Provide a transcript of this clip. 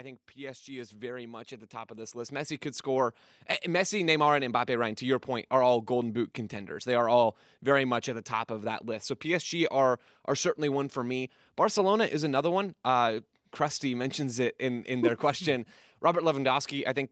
think PSG is very much at the top of this list. Messi could score. Eh, Messi, Neymar, and Mbappe, Ryan, to your point, are all Golden Boot contenders. They are all very much at the top of that list. So PSG are are certainly one for me. Barcelona is another one. Uh, Krusty mentions it in, in their question. Robert Lewandowski, I think,